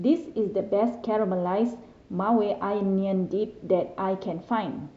this is the best Caramelized Maui Onion Dip that I can find